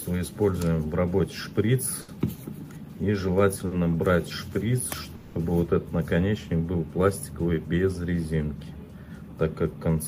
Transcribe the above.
используем в работе шприц. И желательно брать шприц, чтобы вот этот наконечник был пластиковый, без резинки. Так как